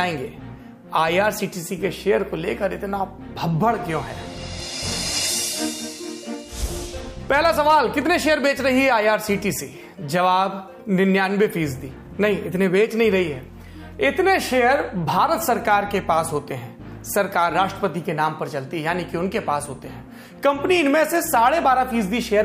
बताएंगे आई के शेयर को लेकर इतना भब्बड़ क्यों है पहला सवाल कितने शेयर बेच रही है आईआरसीटीसी जवाब निन्यानवे फीसदी नहीं इतने बेच नहीं रही है इतने शेयर भारत सरकार के पास होते हैं सरकार राष्ट्रपति के नाम पर चलती है यानी कि उनके पास होते हैं कंपनी इनमें से साढ़े बारह फीसदी शेयर